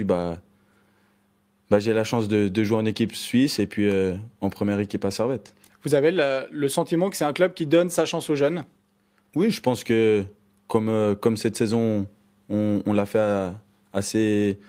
bah, bah, j'ai la chance de, jouer en équipe suisse et puis euh, en première équipe à Servette. Vous avez le, sentiment que c'est un club qui donne sa chance aux jeunes Oui, je pense que comme, euh, comme cette saison, on, l'a fait assez,